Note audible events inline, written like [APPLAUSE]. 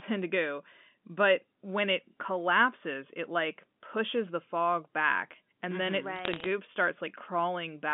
[LAUGHS] into goo. But when it collapses, it like pushes the fog back, and then mm-hmm. it's right. the goop starts like crawling